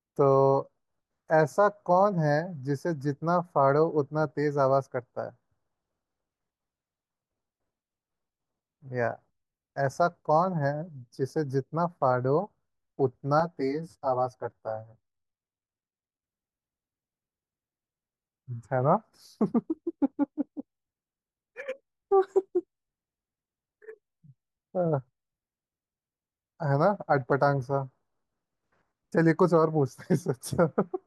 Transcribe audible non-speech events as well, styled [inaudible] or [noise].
तो ऐसा कौन है जिसे जितना फाड़ो उतना तेज आवाज करता है या ऐसा कौन है जिसे जितना फाड़ो उतना तेज आवाज करता है है ना [laughs] अ, है ना अटपटांग सा चलिए कुछ और पूछते हैं इससे अच्छा [laughs]